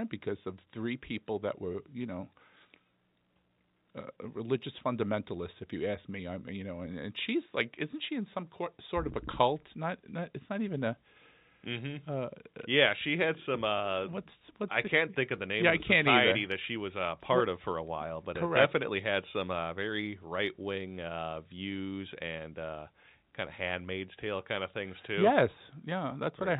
because of three people that were you know. Uh, religious fundamentalists, if you ask me, I'm you know, and, and she's like, isn't she in some court, sort of a cult? Not, not, it's not even a, Mm-hmm. Uh, yeah, she had some. Uh, what's what's? I can't it? think of the name yeah, of the society either. that she was a uh, part of for a while, but Correct. it definitely had some uh, very right wing uh, views and uh, kind of handmaid's tale kind of things too. Yes, yeah, that's what I